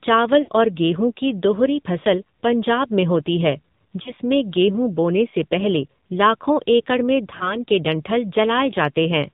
चावल और गेहूं की दोहरी फसल पंजाब में होती है जिसमें गेहूं बोने से पहले लाखों एकड़ में के डंठल जलाए जाते हैं।